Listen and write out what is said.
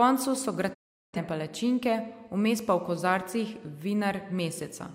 koncu so gratinirane palačinke, vmes pa v kozarcih vinar meseca.